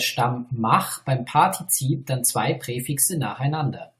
Stamm "mach" beim Partizip dann zwei Präfixe nacheinander.